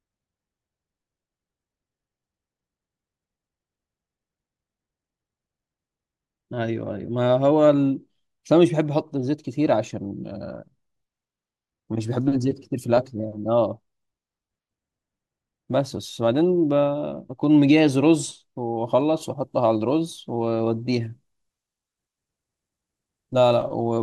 ايوه ايوه ما هو ال... بس انا مش بحب احط زيت كتير عشان مش بحب الزيت كتير في الاكل يعني اه بس بس بعدين ب- بكون مجهز رز واخلص واحطها على الرز واوديها لا لا